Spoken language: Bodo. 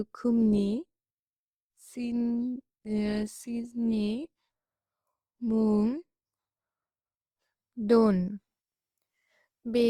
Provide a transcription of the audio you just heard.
रुकुम् नि सिन् एल् सिस्नि मुन्ग् दोन्।